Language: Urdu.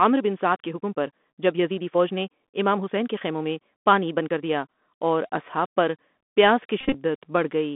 عمر بن سعد کے حکم پر جب یزیدی فوج نے امام حسین کے خیموں میں پانی بند کر دیا اور اصحاب پر پیاس کی شدت بڑھ گئی ۔